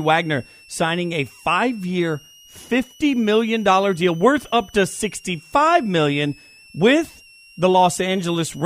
Wagner signing a five-year, fifty million dollar deal worth up to sixty-five million with the Los Angeles